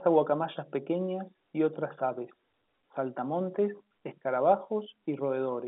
guacamayas pequeñas y otras aves, saltamontes, escarabajos y roedores.